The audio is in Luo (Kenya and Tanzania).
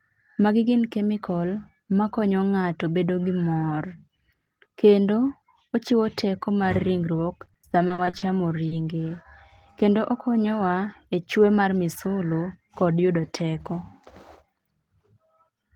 magi gin chemical makonyo nga'to bedo gi mor, kendo ochiwo teko mar riwruok sama wachamo ringe, kendo okonyowa e chwe mar misolo kod yudo teko.